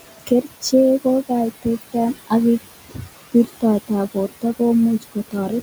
Kerchek kakaetabkei ak birtoetab borto komuch kotaret